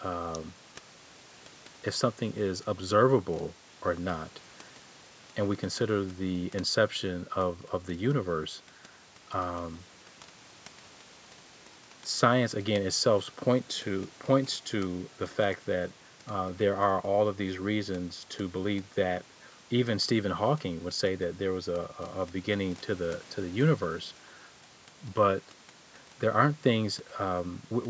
um, if something is observable or not, and we consider the inception of of the universe, um, science again itself points to points to the fact that uh, there are all of these reasons to believe that even Stephen Hawking would say that there was a, a beginning to the to the universe, but there aren't things um, we,